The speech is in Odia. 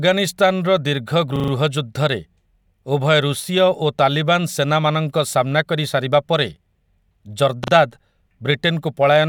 ଆଫଗାନିସ୍ତାନର ଦୀର୍ଘ ଗୃହଯୁଦ୍ଧରେ, ଉଭୟ ରୁଷୀୟ ଓ ତାଲିବାନ ସେନା ମାନଙ୍କ ସାମନା କରି ସାରିବା ପରେ, ଜର୍ଦାଦ୍ ବ୍ରିଟେନକୁ ପଳାୟନ